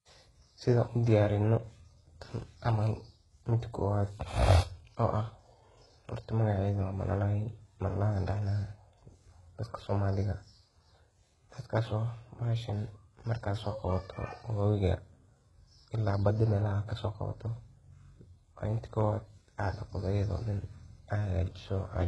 Sidaan u diyarino tan camal marka kowaad ,horta magaceda waxan dahna waa malalay ama kallun. Kalluunka waa xayawaan biyo ku nool ah oo ka tirsan xayawaanka laf-dhabarta leh, waxaana uu ka mid yahay noocyada ugu badan ee noolaha badda, webiyada, harooyinka, iyo xitaa balliyada. Kalluunku wuu kala duwan yahay nooc ahaan, midab